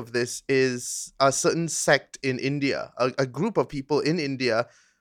of this is a certain sect in India, a, a group of people in India